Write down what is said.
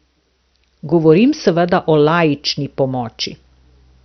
Govorim seveda o laični pomoči.